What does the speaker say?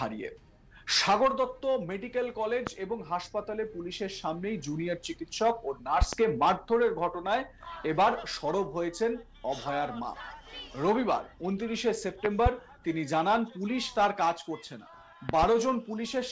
হারিয়ে Sagar Dutta medical college এবং হাসপাতালে পুলিশের সামনেই জুনিয়র চিকিৎসক ও নার্সকে মারধরের ঘটনায় এবার সরব হয়েছেন অভয়ার মা রবিবার উনত্রিশে সেপ্টেম্বর তিনি জানান পুলিশ তার কাজ করছে না বারো জন পুলিশের